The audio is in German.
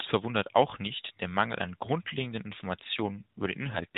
verwundert auch nicht der Mangel an grundlegenden Informationen über den Inhalt